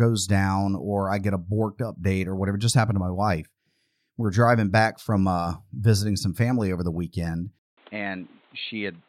goes down or I get a borked update or whatever it just happened to my wife. We we're driving back from uh, visiting some family over the weekend, and she had